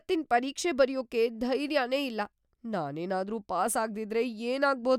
ಇವತ್ತಿನ್ ಪರೀಕ್ಷೆ ಬರ್ಯೋಕೆ ಧೈರ್ಯನೇ ಇಲ್ಲ. ನಾನೇನಾದ್ರೂ ಪಾಸ್ ಆಗ್ದಿದ್ರೆ ಏನಾಗ್ಬೋದು?